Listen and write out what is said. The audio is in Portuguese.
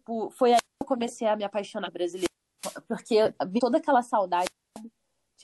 tipo, foi comecei a me apaixonar brasileira, porque toda aquela saudade, sabe?